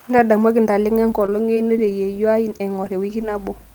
ntadamuaki ntalengo enkolong einoto e yieyi aai engor e wiki nabo